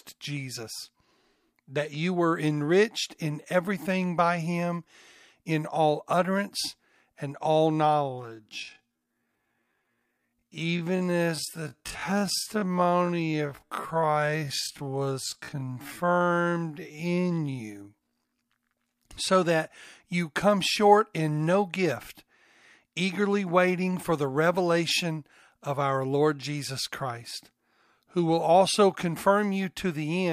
Jesus, that you were enriched in everything by him, in all utterance and all knowledge even as the testimony of Christ was confirmed in you, so that you come short in no gift, eagerly waiting for the revelation of our Lord Jesus Christ, who will also confirm you to the